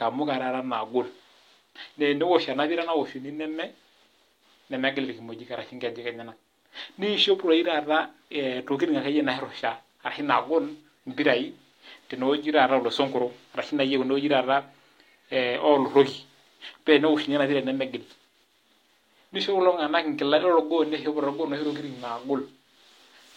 enkamuka taata nagol naa tenosh ena pira naoshunk nemigil irkimojik arashu nkejek enyana nishop akeyie taata ntokitin nairusha ashu nagol mpirai tenewueji oo losongoro arashu tenewueji oloroki paa teneoshuni ena pira nemegil nishop enkilank torgoo nishop enoshi tokitin naagol